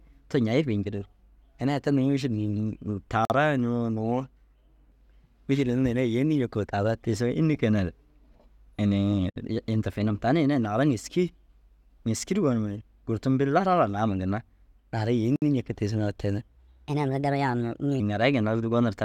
to ñayii fi ñirir? Ini ai te nuu mîšil taarai unnu nuu mîšil unnu ini ai yêentii ñikuu taara tiisoo înni keener inii inta fi nim tani ini ai naara ŋêski ŋêski ru gonum ni kurtum bini laraa raa naame ginna naara yêentii ñiki tiisiŋare tani ini ai mire deroo yaanum nii ŋurai ginna duro gonir tar